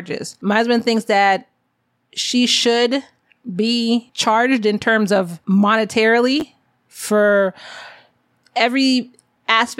charges my husband thinks that she should be charged in terms of monetarily for every aspect